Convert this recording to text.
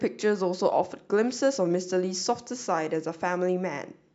pictures also offered glimpses of Mister Lee's softer side as a family man